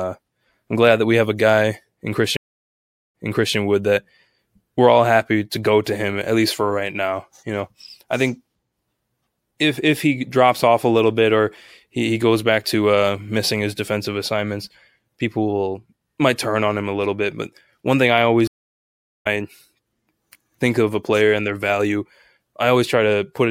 I'm glad that we have a guy in Christian Wood that we're all happy to go to him at least for right now. You know, I think if if he drops off a little bit or he, he goes back to uh, missing his defensive assignments, people will might turn on him a little bit. But one thing I always I think of a player and their value, I always try to put